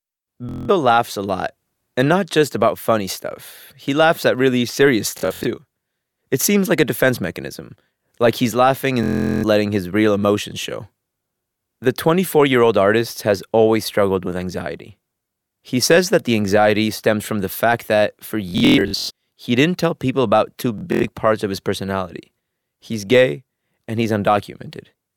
Beto laughs a lot, and not just about funny stuff. He laughs at really serious stuff too. It seems like a defense mechanism like he's laughing letting his real emotions show. The 24 year old artist has always struggled with anxiety. He says that the anxiety stems from the fact that, for years, he didn't tell people about two big parts of his personality he's gay and he's undocumented.